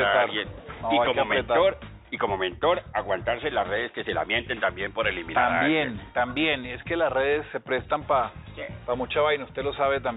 apretar. y como mentor, y como mentor, aguantarse las redes que se la mienten también por eliminar. También, también. Es que las redes se prestan para mucha vaina, usted lo sabe